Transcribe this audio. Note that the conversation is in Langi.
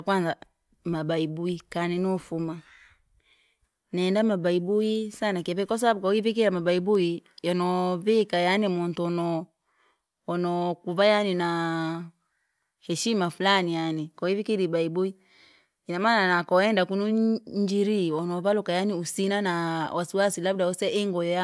kwanza mabaibwi kani nofuma. Nenda mabaibui! Sana kivi kwasaabu koivikere mabaibui yono vika yani muntu no- wonokuva yaani naa heshima fulani yani, koivikire ibaibui. Inamaana nakowoyenda kunu nii njiri wonovaluka yaani usina na wasiwasi labda woseya ihi ngoo yangu